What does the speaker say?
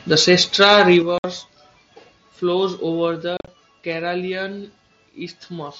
The Sestra River flows over the Karelian Isthmus.